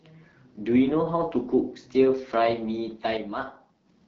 Do YOU know How to Cook Stir Fry Mee Tai Mak